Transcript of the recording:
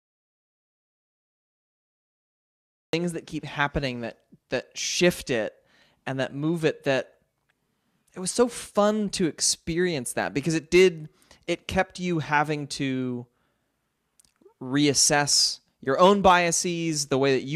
things that keep happening that that shift it and that move it that it was so fun to experience that because it did it kept you having to reassess your own biases the way that you